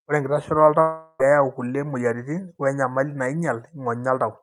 Ore enkitashoto oltau keyau kulie moyiaritin wenyamali nainyial ingonyo oltau.